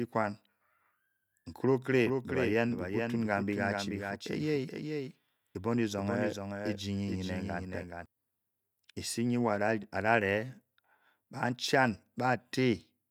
uwuam nkere-okere be bayen bi ku tun kambi kashi bifu eyen ebong e jii nyi nyinem katak. eh nyi wo adare ba chan ba te